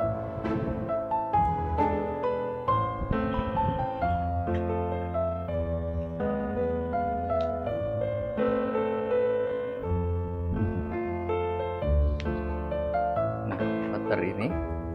nah outer ini